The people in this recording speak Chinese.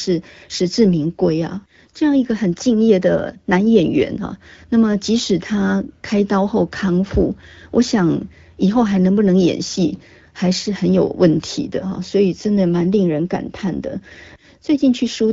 是实至名归啊。这样一个很敬业的男演员啊，那么即使他开刀后康复，我想以后还能不能演戏还是很有问题的哈，所以真的蛮令人感叹的。最近去书